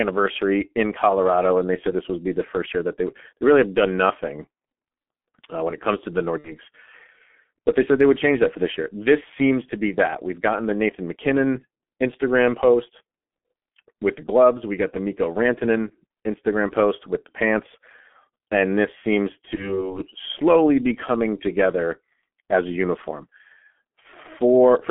anniversary in Colorado, and they said this would be the first year that they they really have done nothing uh, when it comes to the Nordiques. But they said they would change that for this year. This seems to be that. We've gotten the Nathan MacKinnon Instagram post with the gloves. We got the Mikko Rantanen Instagram post with the pants. And this seems to slowly be coming together as a uniform. For for